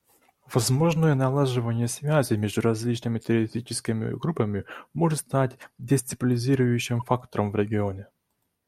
Возможное налаживание связей между различными террористическими группами может стать дестабилизирующим фактором в регионе.